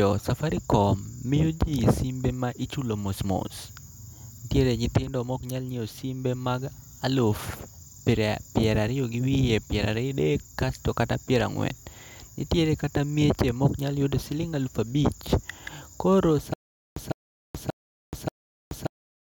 Safaricom miyo ji simbe ma ichulo mos mos. Nitiere nyithindo mok nyal nyiewo simbe mak aluf pira, pierariyo gi wiye, pieradek kasto kata pirang'wen. Nitiere kata mieche moknyal yudo siling' alufabich, koro